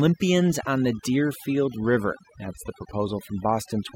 Olympians on the Deerfield River. That's the proposal from Boston